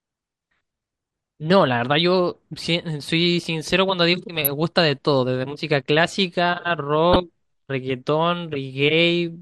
No, la verdad yo si- soy sincero cuando digo que me gusta de todo, desde música clásica, rock, reggaetón, reggae,